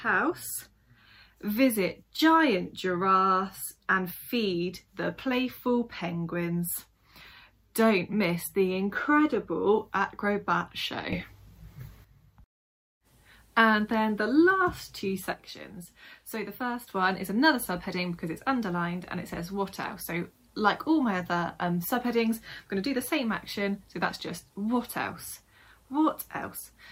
house, visit giant giraffes and feed the playful penguins. Don't miss the incredible acrobat show. And then the last two sections. So the first one is another subheading because it's underlined and it says what else. So like all my other um, subheadings, I'm going to do the same action. So that's just what else? What else?